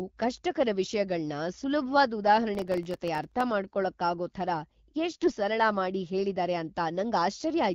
ಕಷ್ಟಕರ ವಿಷ್ಯಗಳ್ನ ಸುಲಭ್ವಾದ್ ಉದಾಹರಣೆಗಳ್‌ ಜೊತೆ ಅರ್ಥಮಾಡ್ಕೊಳಕ್ಕಾಗೋ ಥರ ಎಷ್ಟ್ ಸರಳ ಮಾಡಿ ಹೇಳಿದಾರೆ ಅಂತ ನಂಗ್ ಆಶ್ಚರ್ಯ